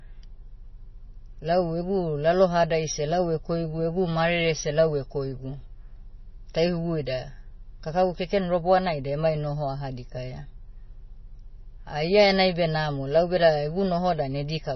Lau egu lalohadai seh lau ekoigu egu marere seh lau ekoigu, taihugu ida, kakagu keken roboana ida emai noho aha dikaia. Ah ia enai beh namo laubeda egu noho dan edika